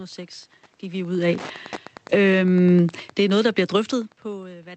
2006 gik vi ud af. Øhm, det er noget, der bliver drøftet på øh, hvert